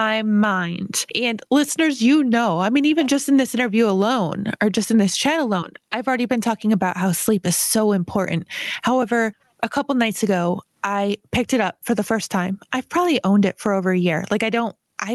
mind. And listeners, you know, I mean, even just in this interview alone, or just in this chat alone, I've already been talking about how sleep is so important. However, a couple nights ago, I picked it up for the first time. I've probably owned it for over a year. Like, I don't, I